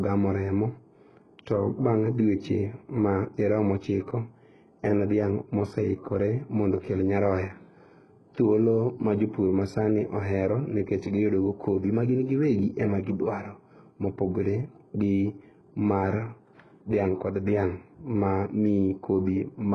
brogamo remo to bang' dueche ma dirom ochiko en dhiang' moseikore mondokel nyaroya. Thuolo ma jopur masani ohero nikech giyudogo kodhi magin giwegi ema gidwaro mopogore gi mar dhiang' kod dhiang' mamii kodhi